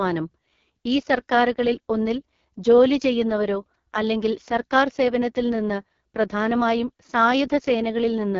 ശതമാനം ഈ സർക്കാറുകളിൽ ഒന്നിൽ ജോലി ചെയ്യുന്നവരോ അല്ലെങ്കിൽ സർക്കാർ സേവനത്തിൽനിന്ന്, പ്രധാനമായും സായുധ സേനകളിൽനിന്ന്